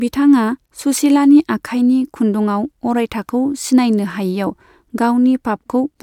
बिथाङा सुशीलानि आखाइनि खुन्दुङाव अरायथाखौ सिनायनो हायैआव गावनि पापखौ